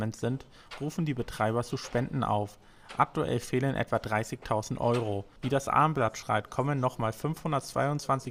sind, rufen die Betreiber zu Spenden auf. Aktuell fehlen etwa 30.000 Euro. Wie das Armblatt schreibt, kommen nochmal 522.000